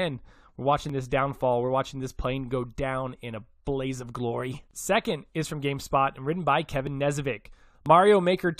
end. We're watching this downfall. We're watching this plane go down in a blaze of glory. Second is from GameSpot and written by Kevin Knezevic. Mario Maker